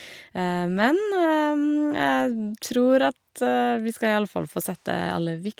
Men jeg tror at vi skal i alle fall få sett det aller